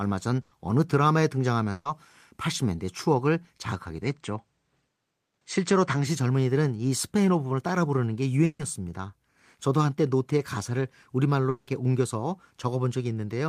얼마 전 어느 드라마에 등장하면서 80년대 추억을 자극하기도 했죠. 실제로 당시 젊은이들은 이 스페인어 부분을 따라 부르는 게 유행이었습니다. 저도 한때 노트에 가사를 우리말로 옮겨서 적어본 적이 있는데요.